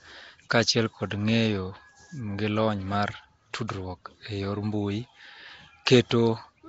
kaachiel kod ng'eyo gi lony mar tudruok e yor mbui keto